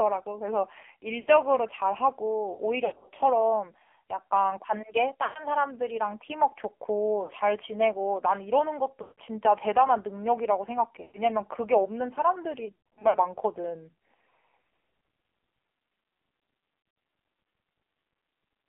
아니더라고. 그래서 일적으로 잘하고, 오히려 너처럼 약간 관계, 사람들이랑 팀워크 좋고, 잘 지내고, 나는 이러는 것도 진짜 대단한 능력이라고 생각해. 왜냐면 그게 없는 사람들이 정말 많거든.